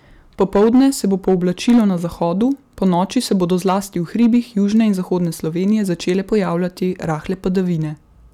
Popoldne se bo pooblačilo na zahodu, ponoči se bodo zlasti v hribih južne in zahodne Slovenije začele pojavljati rahle padavine.